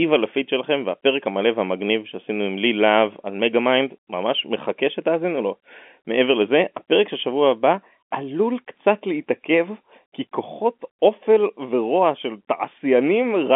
על הפיד שלכם, והפרק המלא והמגניב שעשינו עם לי להב על מגה מיינד, ממש מחכה שתאזינו לו. מעבר לזה, הפרק של שבוע הבא עלול קצת להתעכב, כי כוחות אופל ורוע של תעשיינים